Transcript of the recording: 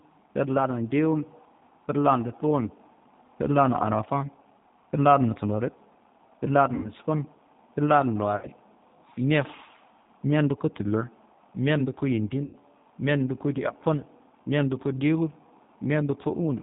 fillari n dewu n, fillari n loko uwu- n, fillari n araku n, fillari n tuluri, fillari wusku n, fillari n luwari, mea, mea- n luko tullo n, mea luko yindi mea- n luko yaku n, mea- n luko diyowu n, mea- n luko uwu- n,